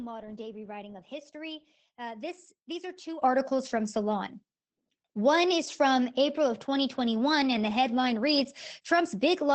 modern day rewriting of history, uh, this these are two articles from Salon. One is from April of 2021, and the headline reads Trump's big lie